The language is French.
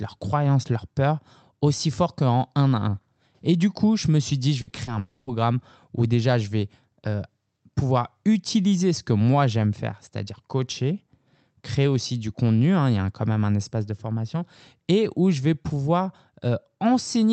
leurs croyances, leur peur aussi fort qu'en un à un. Et du coup, je me suis dit, je vais créer un programme où déjà je vais euh, pouvoir utiliser ce que moi j'aime faire, c'est-à-dire coacher, créer aussi du contenu, hein, il y a quand même un espace de formation, et où je vais pouvoir euh, enseigner